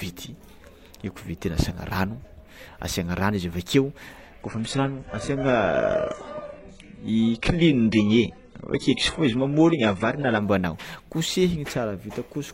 kovety io kovety io asiagna rano, asiagna rano izy avakeo kôfa misy rano asiana i klin regny, ekeky izy fô izy mamory igny, avarigny lambanao, kosehiny tsara avakeo kosoko